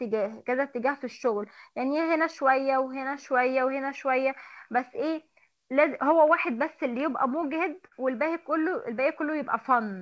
اتجاه كذا اتجاه في الشغل يعني هنا شوية وهنا شوية وهنا شوية بس ايه لازم هو واحد بس اللي يبقى مجهد والباقي كله الباقي كله يبقى فن